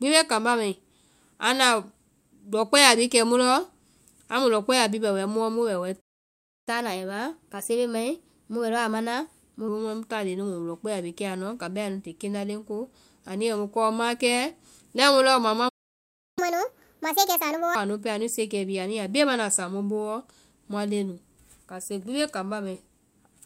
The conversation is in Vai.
gbi bee kambá. anda lɔ kpɛa bhii kɛ mu lɔ, amu lɔ kpɛa bhii bɛ mu lɔ mu bɛ wɛ táa na around, kase bee mai, mu bɛ lɔɔ ama naa, mu bɛ mu tá leŋɛ nu muã lɔ kpɛa bhii kɛa anuɔ, kambá yaa anu ti keŋ la leŋ ko, ani yɛ mu kɔɔ maãkɛɛ, lɛi mu muã muã mɔɛ nu, muã siyekɛ saŋ anu booɔ, anu pɛɛ anu siyekɛ bhii anu yaa beema saŋ mu booɔ, muã leŋɛ nu, kase gbi bee kambá mai.